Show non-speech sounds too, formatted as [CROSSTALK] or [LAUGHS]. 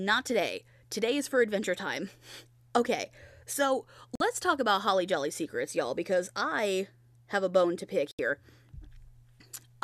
not today. Today is for adventure time. [LAUGHS] Okay, so let's talk about Holly Jolly Secrets, y'all, because I have a bone to pick here.